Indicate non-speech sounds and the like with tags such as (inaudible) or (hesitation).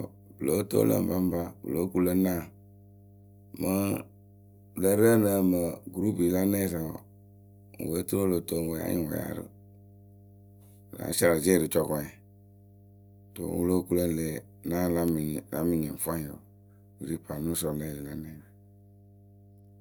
pɨ lóo toŋ lǝ ŋpaŋpa pɨ lóo kuŋ lǝ naawǝ. Mɨŋ pɨ lǝ rǝǝnɨ (hesitation) gɨrupi la nɛŋwǝ sa wǝǝ we oturu o lo too we a nyɩŋ wɨ yaa rɨ wɨ láa saarɨzie rɨ cɔkɔŋyǝ tuwǝ wɨ lóo kuŋ lǝ ŋle la ya la mɨ nyɩŋ la mɨ nyɩŋ fwanyɩ wǝǝ wɨ ri pano solɛ la nɛŋ wǝǝ.